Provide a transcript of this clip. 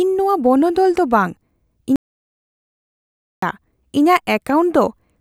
ᱤᱧ ᱱᱚᱶᱟ ᱵᱚᱱᱚᱫᱚᱞ ᱫᱚ ᱵᱟ ᱾ ᱟᱠᱟᱫᱟ ᱾ ᱤᱧᱟᱜ ᱮᱠᱟᱣᱱᱴ ᱫᱚ